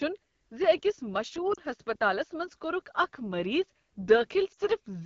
ز أکس مشہور ہسپتالس منز کوٚرکھ اکھ مریض داخل صرف